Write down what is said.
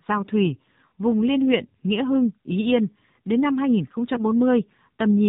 Giao Thủy, vùng liên huyện Nghĩa Hưng, Ý Yên đến năm 2040, tầm nhìn